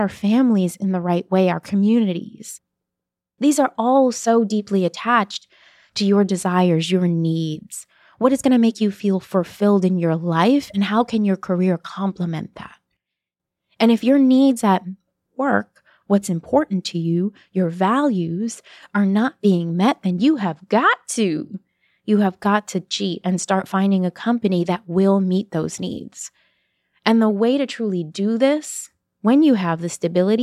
our families in the right way, our communities. These are all so deeply attached to your desires, your needs. What is going to make you feel fulfilled in your life, and how can your career complement that? And if your needs at work what's important to you, your values are not being met, then you have got to. You have got to cheat and start finding a company that will meet those needs. And the way to truly do this, when you have the stability